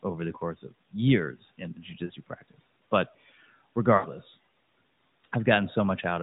over the course of years in the jujitsu practice. But regardless, I've gotten so much out